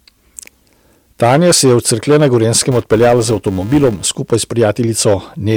Tanja se je v Cerklje na Gorenjskem odpeljala z avtomobilom skupaj s prijateljico Neli.